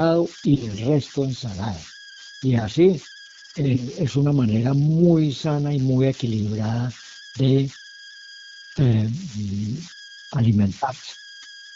y el resto ensalada. Y así eh, es una manera muy sana y muy equilibrada de eh, mm, alimentarse.